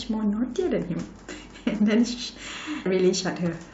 more naughtier than him and then sh~ really shut her